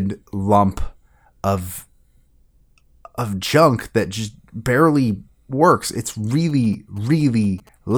lump of of junk that just barely works. It's really, really